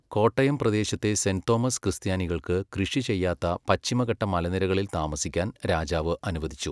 കോട്ടയം പ്രദേശത്തെ Saint Thomas ക്രിസ്ത്യാനികൾക്ക് കൃഷി ചെയ്യാത്ത പശ്ചിമഘട്ട മലനിരകളിൽ താമസിക്കാൻ രാജാവ് അനുവദിച്ചു.